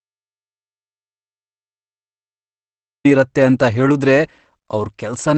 ಇರತ್ತೆ ಅಂತ ಹೇಳುದ್ರೆ ಅವ್ರ್ ಕೆಲ್ಸನೇ